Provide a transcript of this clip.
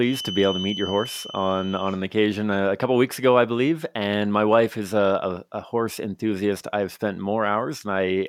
pleased to be able to meet your horse on on an occasion a, uh, a couple weeks ago, I believe. And my wife is a, a, a, horse enthusiast. I've spent more hours than I